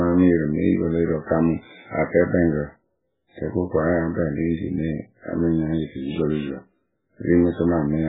amaa mɨ ŋ yɩrɩ mɨ epipǝ lo yurǝ wɨ kaamɨ atɛɛkpɛŋkǝ tɛɛkǝ we ko wǝ aya kpɛŋ le ŋ ri ŋmee a mɨ ŋ nya ŋ́ yɩrɩ mɨ epipǝ lo yurǝ wɨ ri mɨ cʊmayǝ ŋme ŋ́